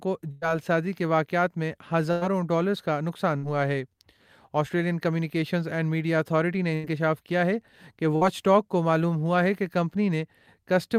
کو سازی کے واقعات میں ہزاروں ڈالرز کا نقصان ہوا ہے Australian Communications and Media Authority نے انکشاف کیا ہے کہ واچ ٹاک کو معلوم ہوا ہے کہ کمپنی نے کسٹمر